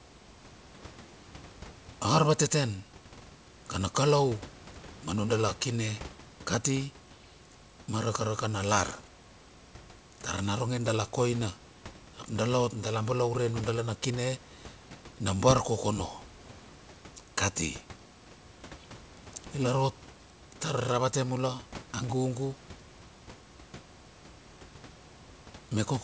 a arvateten kana kolou ma nudala kine kati marakaraka na lar. Tar naronge dala koina ap dala ot dala balaure nundala na kine na barkokono kati. Ilar ot tar a ravate mula. A gugu me